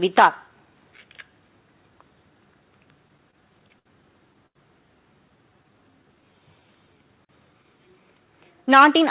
தெரிவித்தாா் நாட்டின்